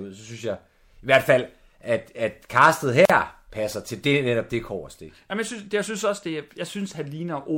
ud, så synes jeg i hvert fald, at, at castet her passer til det netop det korstik. Jamen, jeg synes, det, jeg synes også, det, jeg synes, han ligner